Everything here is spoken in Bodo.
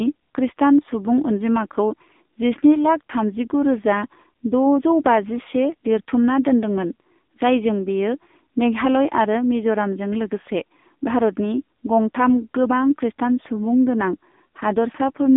खृष्टान सुबुं अनजिमाखौ जिस्निलाख थामजिगुरोजा द'जौबाजिसे लिरथुमना दोन्दोंमोन, जायजों बेयो मेघालय आरो मिज'रामजों लोगोसे भारतनि गंथाम गोबां खृष्टान सुबुं गोनां हादोरसाफोरनि